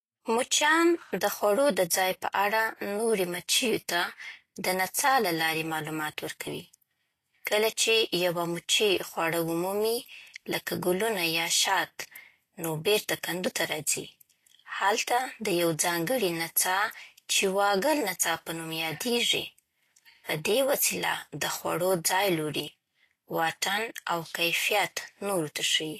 مچیان د خوړو د ځای په اړه نورو مچیو ته د نڅا له لارې معلومات ورکوي. کله چې یوه مچۍ خوړه ومومي، لکه ګلونه یا شات، نو بیرته کندو ته راځي. هلته د یو ځانګړې نڅا چی واګل نڅا په نوم یادیږی. په دی وسیله د خوړو ځای لوری، واټن او کیفیت نورو ته ښيي.